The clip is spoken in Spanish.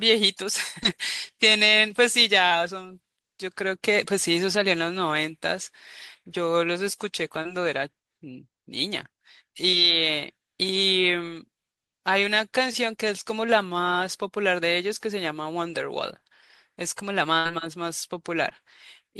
viejitos, tienen, pues sí, ya son, yo creo que, pues sí, eso salió en los noventas, yo los escuché cuando era mm, niña. Y, y mm, hay una canción que es como la más popular de ellos que se llama Wonderwall. Es como la más, más, más popular.